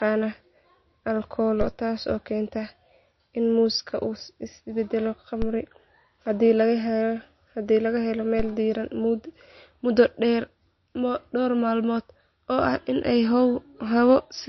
inuu qasmo, taasoo keenta in sonkorta lagu beddelo aalkolo. Khamriga muuska wuxuu leeyahay dhadhan macaan oo ka duwan khamriga laga sameeyo miro kale sida canabka ama tufaaxa. Sidoo kale, khamrigan wuxuu ka kooban yahay nafaqo badan oo muuska